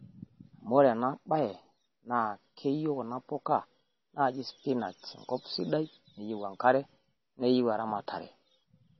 amu wore ena bae na keyieu kuna pookin naaji spinach enkop sidai, wenkare neyieu eramatare